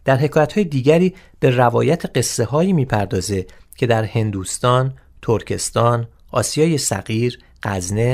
در حکایت دیگری به روایت قصه هایی میپردازه که در هندوستان، ترکستان، آسیای صغیر، غزنه،